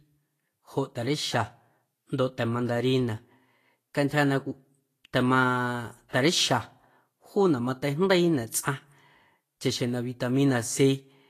joꞌ ta̱reixa ndoꞌ ta̱ mandarina cantyja na ta̱ maa ta̱reixa juunaꞌ mateijndeiinaꞌ tsꞌaⁿ chaꞌxjeⁿ na vitamina c